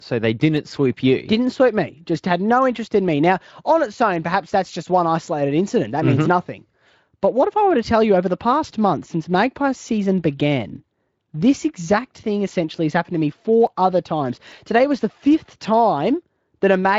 So they didn't swoop you. Didn't swoop me. Just had no interest in me. Now, on its own, perhaps that's just one isolated incident. That means mm-hmm. nothing. But what if I were to tell you over the past month since magpie season began, this exact thing essentially has happened to me four other times. Today was the fifth time that a